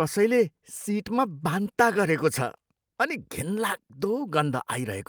कसैले सिटमा बान्ता गरेको छ अनि घिनलाग्दो गन्ध आइरहेको